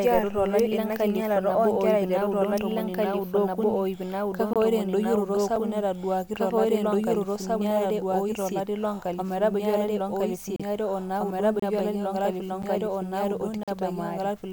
eitoki aruoyo ina kinyalata oonkera aiteru tolari le 1993, kake ore endoyioroto sapuk netaduaaki tolari le 2008-2009 nebaiki 2022